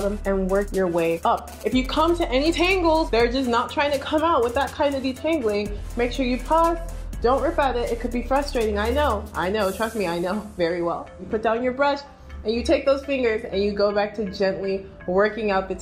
and work your way up. If you come to any tangles, they're just not trying to come out with that kind of detangling, make sure you pause, don't rip at it. It could be frustrating. I know. I know. Trust me, I know very well. You put down your brush and you take those fingers and you go back to gently working out the